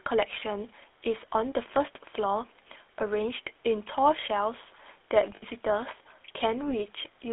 collection is on the first floor arranged in tall shelves that visitors can reach